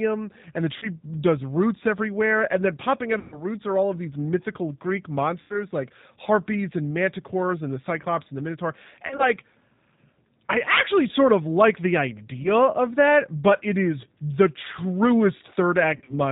and the tree does roots everywhere, and then popping out roots are all of these mythical Greek monsters like harpies and manticores and the cyclops and the minotaur, and like I actually sort of like the idea of that, but it is the truest third act mush